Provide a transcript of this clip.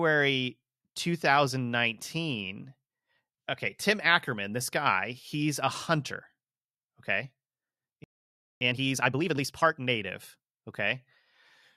January 2019. Okay, Tim Ackerman, this guy, he's a hunter. Okay. And he's, I believe, at least part native. Okay.